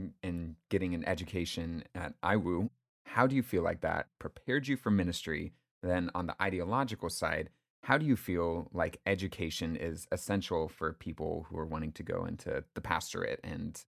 and getting an education at IWU, how do you feel like that prepared you for ministry? Then, on the ideological side, how do you feel like education is essential for people who are wanting to go into the pastorate and